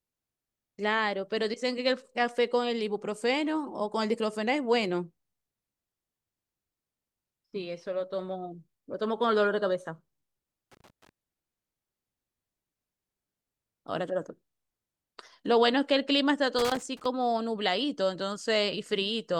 Claro, pero dicen que el café con el ibuprofeno o con el diclofenac es bueno. Sí, eso lo tomo, lo tomo con el dolor de cabeza. Ahora te lo tomo. Lo bueno es que el clima está todo así como nubladito, entonces, y friito.